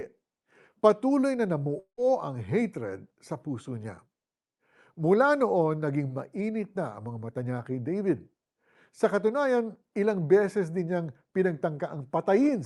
Patuloy na namuo ang hatred sa puso niya. Mula noon, naging mainit na ang mga mata niya kay David. Sa katunayan, ilang beses din niyang pinagtangka ang patayin